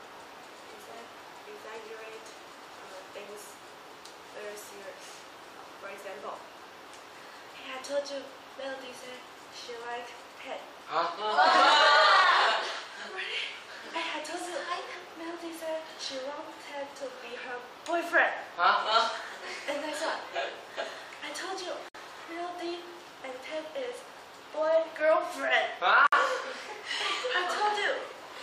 exaggerate uh, things very serious. For example, hey, I told you Melody said she liked Ted. Huh? really? Hey, I told you Melody said she wants Ted to be her boyfriend. Huh? and I said, I told you Melody and Ted is boy girlfriend. Huh? I told you